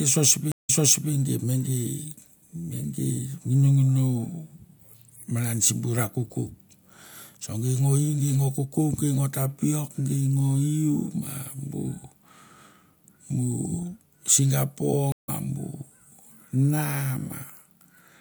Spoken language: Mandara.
sos ve gei me gei me gei nginonginou malan simbu ra kokouk. So gei ngo ei gei ngo kokou, gei ngo tapiok, gei ngo eiu a bu bu singapo ma bu na